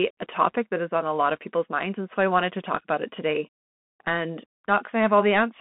a topic that is on a lot of people's minds. And so I wanted to talk about it today. And not because I have all the